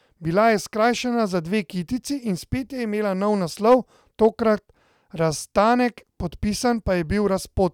Bila je skrajšana za dve kitici in spet je imela nov naslov, tokrat Razstanek, podpisan pa je bil Razpotnik.